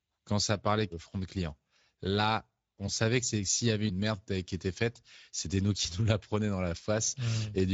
quand ça parlait de front de client. Là, on savait que s'il y avait une merde qui était faite, c'était nous qui nous la prenait dans la face. Mmh. Et